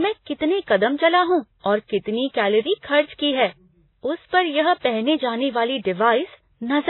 मैं कितने कदम चला हूँ और कितनी कैलोरी खर्च की है उस पर यह पहने जाने वाली डिवाइस नजर